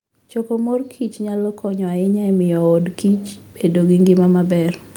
Choko mor kich nyalo konyo ahinya e miyoodkich bedo gi ngima maber.